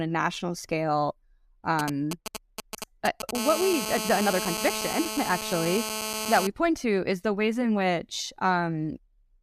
a national scale. Um, uh, what we uh, another contradiction actually that we point to is the ways in which um,